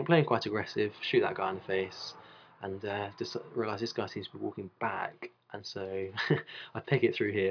playing quite aggressive, shoot that guy in the face, and uh, just realise this guy seems to be walking back, and so I peg it through here,